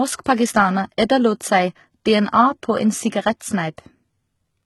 norsk-pakistaner etterlot seg DNA på en sigarettsneip.